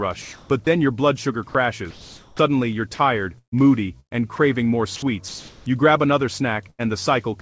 rush, but then your blood sugar crashes. Suddenly you're tired, moody, and craving more sweets, you grab another snack and the cycle